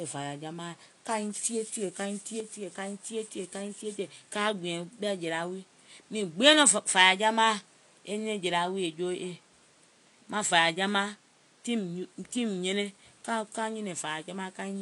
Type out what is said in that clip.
vàyajamaà, kaiŋ tiyetìyè, kaiŋ tiyetìyè, kaiŋ tiyetìyè, kaiŋ tiyetìyè, kàà gbìàŋ ɓɛ̀ jèla wii, mìŋ gbìɛ̀ŋ vàyàjamaà, enɛ̀ŋ jèla wii è joeye. Maŋ vàyàjama tiim nyɛnɛŋ, ka ka nyɛ̀nɛ̀ŋ vàyàjamaȧ kaiŋ